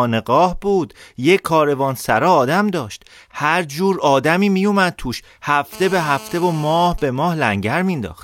خانقاه بود یه کاروان سرا آدم داشت هر جور آدمی می اومد توش هفته به هفته و ماه به ماه لنگر مینداخت